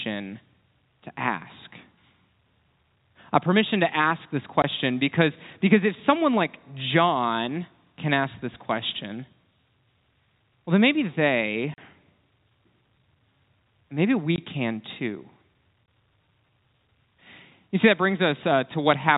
to ask. A permission to ask this question because, because if someone like John can ask this question, well, then maybe they, maybe we can too. You see, that brings us uh, to what